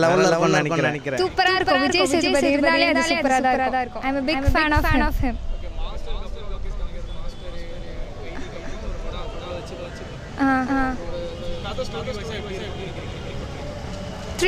வேறு லெவலில் இருக்கும்னு நினைக்கிறேன் சூப்பராக இருக்கும் விஜய் சேதுபதி இருந்தாலே அது சூப்பராக தான் இருக்கும் I am big fan of him